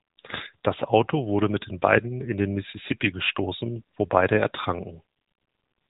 Das Auto wurde mit den beiden in den Mississippi gestoßen, wo beide ertranken.